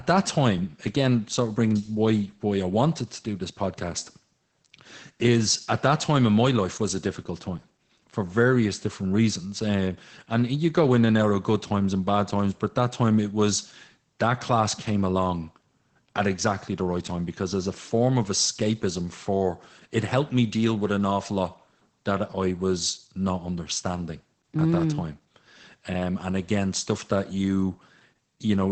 that time, again, sort of bringing why why I wanted to do this podcast is at that time in my life was a difficult time for various different reasons, um, and you go in and out of good times and bad times, but that time it was that class came along at exactly the right time because as a form of escapism for it helped me deal with an awful lot that I was not understanding at mm. that time. Um, and again, stuff that you you know